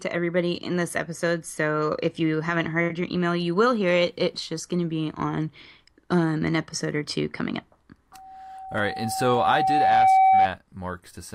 to everybody in this episode. So if you haven't heard your email, you will hear it. It's just going to be on um, an episode or two coming up. All right, and so I did ask Matt Marks to send